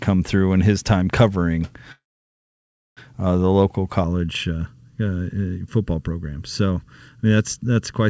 come through in his time covering uh, the local college uh, uh, football program. So, I mean, that's that's quite the compliment and